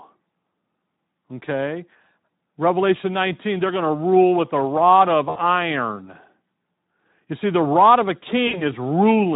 Okay? Revelation 19, they're going to rule with a rod of iron. You see, the rod of a king is ruling.